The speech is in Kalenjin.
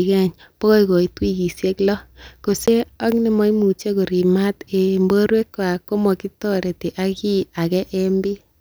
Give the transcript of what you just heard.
ingigeny bokoi koit wikisiek loo, kosiibge ak nemoimuche ko rib maat en borwekychwak komokitoret ak kiy age en bii.